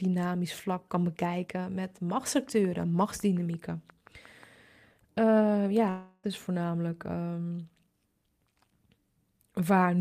vlak kan bekijken, met machtsstructuren, machtsdynamieken. Ehm, ja, is voornamelijk ehm, waar